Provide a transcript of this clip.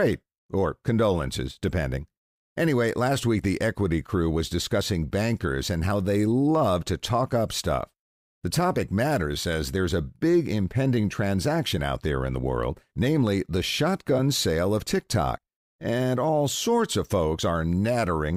Great. Or condolences, depending. Anyway, last week the equity crew was discussing bankers and how they love to talk up stuff. The topic matters as there's a big impending transaction out there in the world, namely the shotgun sale of TikTok. And all sorts of folks are nattering